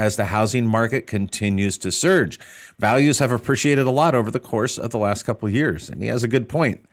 as the housing market continues to surge. Values have appreciated a lot over the course of the last couple years, and he has a good point.